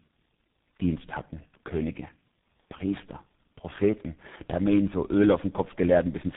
Dienst hatten, Könige, Priester. Propheten. Da haben wir ihnen so Öl auf den Kopf geleert, ein bisschen